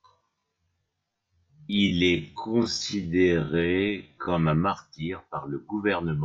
Il est considéré comme un martyr par le gouvernement